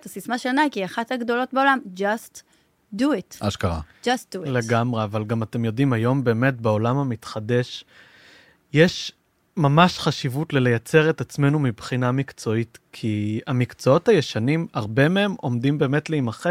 הסיסמה של נייקי, אחת הגדולות בעולם, just do it. אשכרה. just do it. לגמרי, אבל גם אתם יודעים, היום באמת בעולם המתחדש, יש ממש חשיבות ללייצר את עצמנו מבחינה מקצועית, כי המקצועות הישנים, הרבה מהם עומדים באמת להימחק.